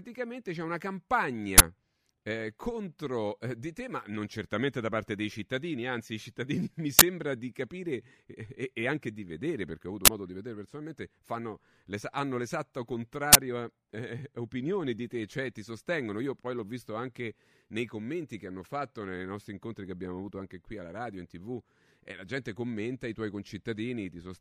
praticamente c'è una campagna eh, contro eh, di te, ma non certamente da parte dei cittadini, anzi i cittadini mi sembra di capire eh, e, e anche di vedere, perché ho avuto modo di vedere personalmente, fanno, l'es- hanno l'esatto contrario eh, eh, opinione di te, cioè ti sostengono. Io poi l'ho visto anche nei commenti che hanno fatto, nei nostri incontri che abbiamo avuto anche qui alla radio, in tv, e la gente commenta, i tuoi concittadini ti